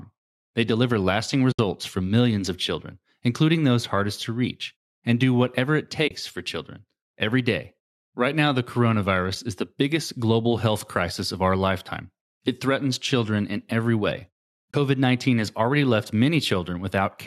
They deliver lasting results for millions of children, including those hardest to reach, and do whatever it takes for children every day. Right now, the coronavirus is the biggest global health crisis of our lifetime. It threatens children in every way COVID 19 has already left many children without